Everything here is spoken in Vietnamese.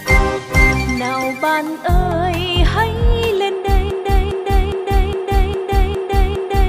bạn ơi hãy lên đây nơi